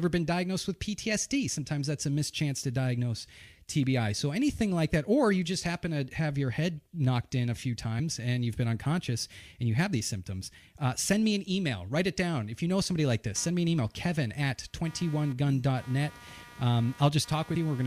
ever been diagnosed with PTSD? Sometimes that's a mischance to diagnose TBI. So anything like that, or you just happen to have your head knocked in a few times and you've been unconscious and you have these symptoms, uh, send me an email. Write it down. If you know somebody like this, send me an email, kevin at 21gun.net. Um, I'll just talk with you. We're going